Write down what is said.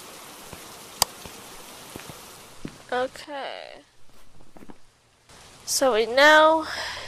Okay. So we now